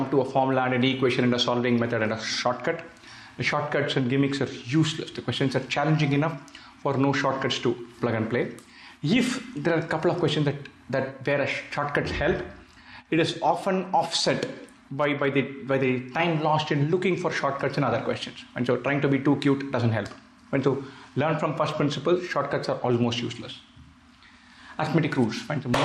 to a formula and an equation and a solving method and a shortcut. The shortcuts and gimmicks are useless. The questions are challenging enough for no shortcuts to plug and play. If there are a couple of questions that, that where a shortcut help, it is often offset by, by, the, by the time lost in looking for shortcuts in other questions. And so trying to be too cute doesn't help. And so learn from first principles, shortcuts are almost useless. Arithmetic rules, and so more